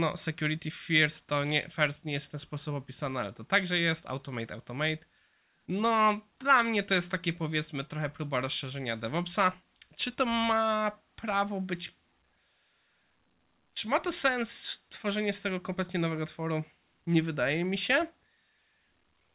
no, security first to nie, first nie jest w ten sposób opisane, ale to także jest, automate, automate. No, dla mnie to jest takie powiedzmy trochę próba rozszerzenia DevOpsa. Czy to ma prawo być. Czy ma to sens tworzenie z tego kompletnie nowego tworu? Nie wydaje mi się.